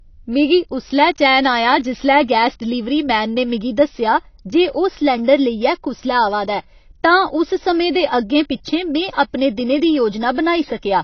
मिगी उसलै चैन आया जिसलै गैस डलीवरी मैन ने मिगी दस्सेआ जे ओह् सलैंडर लेइयै कुसलै आवा दा ऐ, तां उस समें दे अग्गें पिच्छें में अपने दिनै दी योजना बनाई सकेआ।